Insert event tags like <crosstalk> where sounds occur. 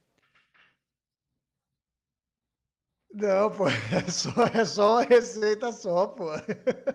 Não, pô, <laughs> é só, é só uma receita só, pô.